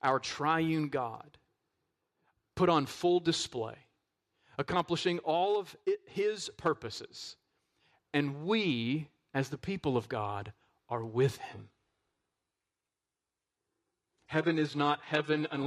our triune God put on full display, accomplishing all of it, his purposes. And we, as the people of God, are with him. Heaven is not heaven